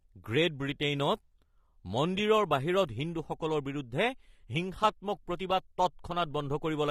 great ব্ৰিটেইনত মন্দিৰৰ বাহিৰত হিন্দুসকলৰ বিৰুদ্ধে হিংসাত্মক প্ৰতিবাদ তৎক্ষণাত বন্ধ কৰিব